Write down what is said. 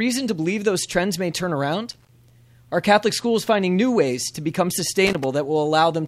reason to believe those trends may turn around? Are Catholic schools finding new ways to become sustainable that will allow them